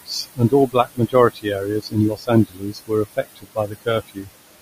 Watts and all black majority areas in Los Angeles were affected by the curfew.